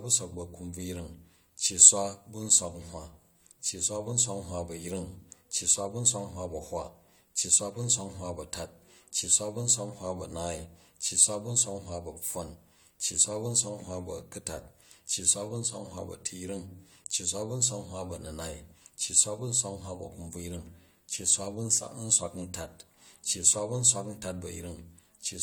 bu swak bu a̱kubrvuiyring, cyi swa bu swak bu a̱hwa. Cyi swa bu nswak nhwa bu a̱yring, cyi swa bu nswak nhwa bu a̱hwa, cyi swa bu nswak nhwa bu a̱tat, cyi swa bu nswak nhwa bu a̱naai, cyi swa bu nswak nhwa bu a̱pfroon, cyi swa bu nswak nhwa bu a̱kutat, cyi swa bu nswak nhwa bu a̱tiyring, cyi swa bu nswak nhwa bu a̱ninaai, cyi swa bu nswak nhwa bu a̱kumbvuyring, cyi swa bu-swa-bu nswak ntat. Cyi swa bu nswak ntat bu a̱yring, cyi